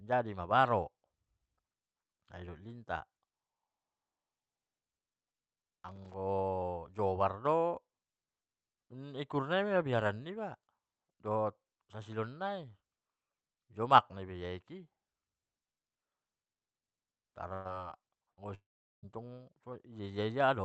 jadi ma baro, tai doit linta, anggo jobar do, ikur nai ma biaran niba dohot sasilon nai, jomak na do iba di aek i, pala anggo tong ijia-jia